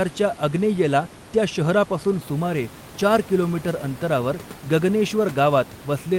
आग्नेयेला त्या शहरापासून सुमारे चार किलोमीटर अंतरावर गगनेश्वर गावात वसलेला